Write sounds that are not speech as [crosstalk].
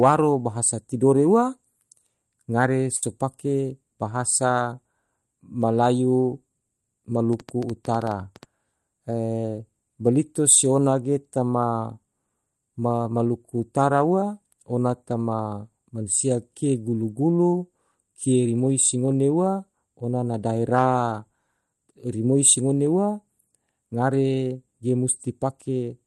waro bahasa tidore ua ngare so pake bahasa malayu maluku utara [hesitation] balito se ona ge tama maluku utara ua ona tama mansia kie gulu-gulu, kie rimoi se ngone ua ona na daerah rimoi se ngone ua, ngare ge musti pake